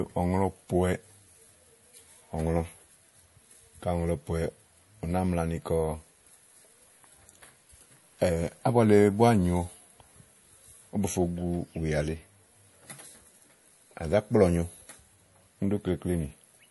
ɔ̀ŋlɔ pòowɛ, ɔ̀ŋlɔ, ka ɔ̀ŋlɔ pòowɛ, ù nàáa mla ni kɔ ábua le búá nyòo, ówò bo fo gu ùyà lèe à nà zá kplɔ̀nyo